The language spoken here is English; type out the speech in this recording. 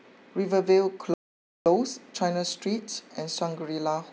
Rivervale close China Streets and Shangri La